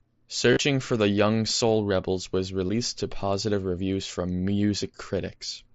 "Searching for the Young Soul Rebels" was released to positive reviews from music critics.